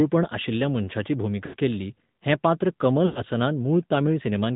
आशिल्ल्या मनशाची भुमिका केल्ली, हें पात्र कमल हासनान मूळ तमीळ सिनेमांत